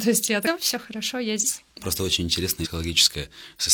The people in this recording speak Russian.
То есть я все, все хорошо, я здесь. Просто очень интересно психологическое